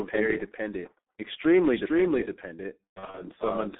very dependent, extremely dependent on someone to